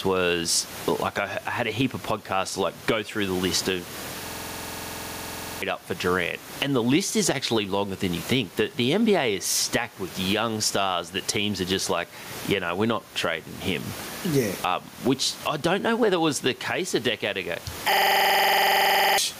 was like I, I had a heap of podcasts like go through the list of up for Durant. And the list is actually longer than you think. That the NBA is stacked with young stars that teams are just like, you know, we're not trading him. Yeah. Um, which I don't know whether was the case a decade ago. And